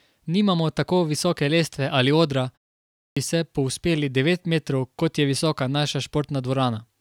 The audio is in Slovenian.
Nimamo tako visoke lestve ali odra, bi se povzpeli devet metrov, kot je visoka naša športna dvorana.